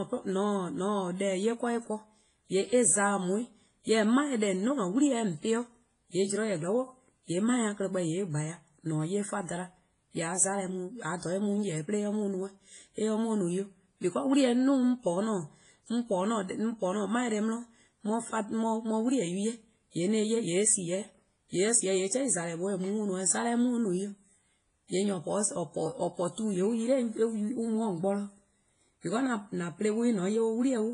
:mor :on :taa deh 'ye 'do eh ken, :yee' eh za-dih on 'weh. Jorwor: 'mae: :dhih deh, :on 'duo: :an 'wlii :on po-ih 'de, zorn taa zen :yee' 'mae: :dhih-a klehkpeh 'gba ya, :an 'ye five dollar, :yee' :a 'ye :dha 'mona-a mu 'wluh-', dha or mu 'on :yeh-dih 'do or ye 'on no-eh, or :se 'on no-ih 'o. 'Wli-eh: 'on 'duo:-a 'on po-a 'de 'an 'mae: dhih 'di 'on 'ya-a 'wli-eh yu :ye, 'on se-eh 'ye eh :sie: 'de 'weh, :yee' :mor eh :sie 'de :yee' deh 'i :deh :mona 'o :or mu 'on no-eh, 'mona :se 'on no 'i. ;Yee' nyor :or po-a tu :yee' 'an mu 'de :on bo de, because :an plo dee 'de :an 'ye 'wlii